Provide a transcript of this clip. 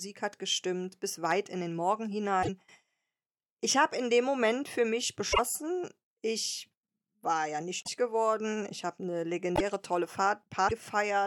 Musik hat gestimmt bis weit in den Morgen hinein. Ich habe in dem Moment für mich beschlossen, ich war ja nicht geworden, ich habe eine legendäre, tolle Party gefeiert,